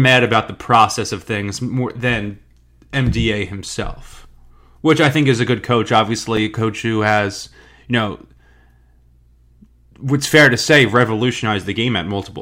mad about the process of things more than MDA himself, which I think is a good coach. Obviously, a coach who has, you know, what's fair to say, revolutionized the game at multiple